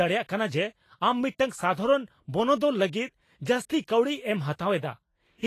ᱫᱟᱲᱮᱭᱟᱜ ᱠᱟᱱᱟ ᱡᱮ ᱟᱢ ᱢᱤᱫᱴᱟᱝ ᱥᱟᱫᱷᱟᱨᱚᱱ ᱵᱚᱱᱚᱫᱚᱞ ᱞᱟᱹᱜᱤᱫ ᱡᱟᱹᱥᱛᱤ ᱠᱟᱹᱣᱰᱤ ᱮᱢ ᱦᱟᱛᱟᱣ ᱮᱫᱟ ᱾